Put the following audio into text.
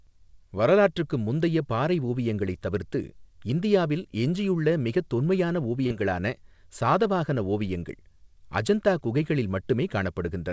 வரலாற்றுக்கு முந்தைய பாறை ஓவியங்களைத் தவிர்த்து இந்தியாவில் எஞ்சியுள்ள மிகத் தொன்மையான ஓவியங்களான சாதவாகன ஓவியங்கள் அஜந்தா குகைகளில் மட்டுமே காணப்படுகின்றன.